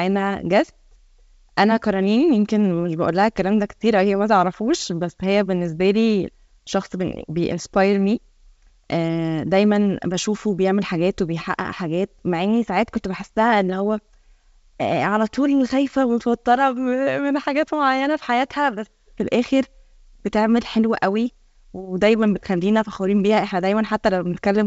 معانا جست أنا كرانين يمكن مش بقول لها الكلام ده كتير هي ما تعرفوش بس هي بالنسبة لي شخص بينسباير آه، مي دايما بشوفه بيعمل حاجات وبيحقق حاجات مع اني ساعات كنت بحسها ان هو آه، على طول خايفة ومتوترة من حاجات معينة في حياتها بس في الآخر بتعمل حلو قوي ودايما بتخلينا فخورين بيها احنا دايما حتى لو بنتكلم